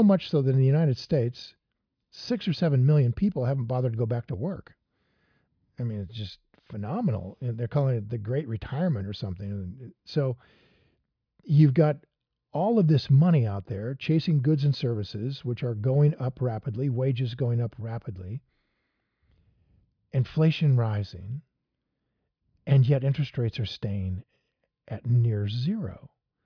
much so that in the United States, six or seven million people haven't bothered to go back to work. I mean, it's just phenomenal. And they're calling it the great retirement or something. So you've got all of this money out there chasing goods and services, which are going up rapidly, wages going up rapidly, inflation rising and yet interest rates are staying at near zero.